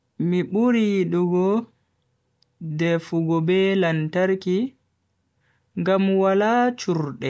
Mi buri yidugo defugo be lantarki ngam wala churde.